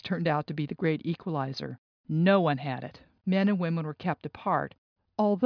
turned out to be the great equalizer. No one had it. Men and women were kept apart.